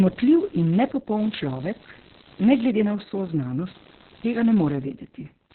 Zmotljiv in nepopoln človek, ne glede na vso znanost, tega ne more vedeti.